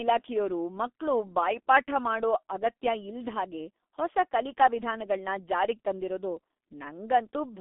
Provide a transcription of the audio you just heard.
ಇಲಾಖೆಯೋರು ಮಕ್ಳು ಬಾಯ್ಪಾಠ ಮಾಡೋ ಅಗತ್ಯ ಇಲ್ದ್‌ಹಾಗೆ ಹೊಸ ಕಲಿಕಾ ವಿಧಾನಗಳ್ನ ಜಾರಿಗ್‌ ತಂದಿರೋದು ನಂಗಂತೂ